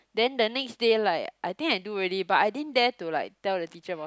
then the next day like I think I do already but I didn't dare to like tell the teacher about